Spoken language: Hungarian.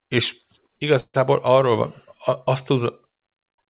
és igazából arról van, azt tud